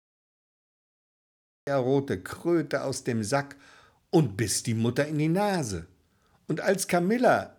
feuerrote Kröte aus dem Sack und biss die Mutter in die Nase. Und als Camilla